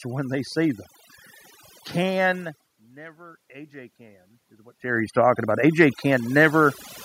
when they see them can never, AJ Cann, is what Terry's talking about. AJ Cann never